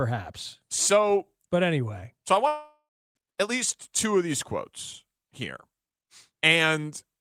perhaps. So, but anyway, so I want at least two of these quotes here, and